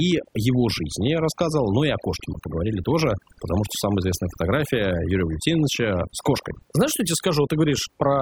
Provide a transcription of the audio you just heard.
и его жизни я рассказывал, но ну и о кошке мы поговорили тоже, потому что самая известная фотография Юрия Валентиновича с кошкой. Знаешь, что я тебе скажу? Вот ты говоришь про